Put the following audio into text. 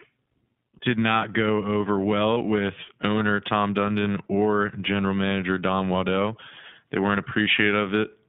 did not go over well with owner Tom Dundon or general manager Don Waddell. They weren't appreciative of it.